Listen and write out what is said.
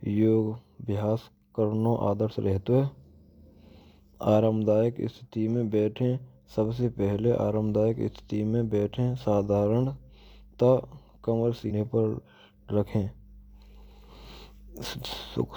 yogya bhaas krno adarsh rehto hay. Aramdayak sthiti mai baithe. Sadhartya kamar pr rakhe.